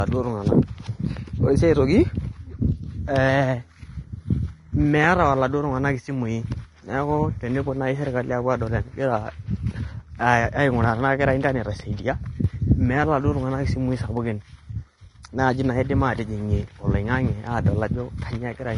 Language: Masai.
iladuo tung'anak ore sii aitoki meeta iladuo tung'anak isimui neeku tenepuo nayii sirkali apuo adol enegira aing'uraa tenaa kegira internet aisaidia metaa iladuo tung'anak ismui sapukin naaji naidim ateing'ie oling'ang'e ajo kanyio